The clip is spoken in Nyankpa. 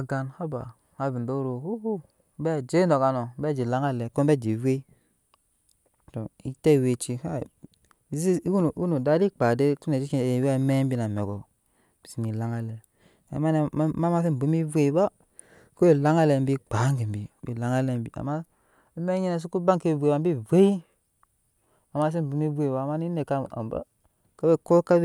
gn muko yo bɛɛ je dɔɔkonɔ bɛɛje elaŋgale muko yo bɛɛ je. dɔɔkɔnɔ bɛɛje elaŋgalɛ tɔɔ ei awɛci to eweno adadi kpaa dei tude uwe amɛk bi na amkɔ amɛk nyine maze bwoma evoi ba ko we enŋgale bi laggalɛ gebi ama amɛk nyine suku ba oke evei ebi evei ama ema sei bwoma evei ba mane neke aboo ko ka vɛɛ